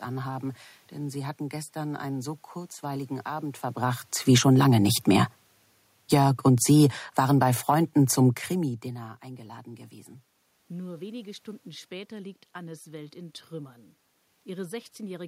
anhaben, denn sie hatten gestern einen so kurzweiligen Abend verbracht wie schon lange nicht mehr. Jörg und sie waren bei Freunden zum Krimi-Dinner eingeladen gewesen. Nur wenige Stunden später liegt Annes Welt in Trümmern. Ihre 16-jährige